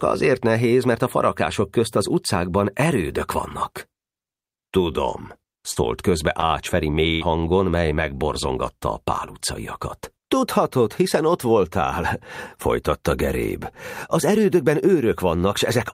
azért nehéz, mert a farakások közt az utcákban erődök vannak. Tudom, szólt közbe Ácsferi mély hangon, mely megborzongatta a pál utcaiakat. Tudhatod, hiszen ott voltál, folytatta Geréb. Az erődökben őrök vannak, s ezek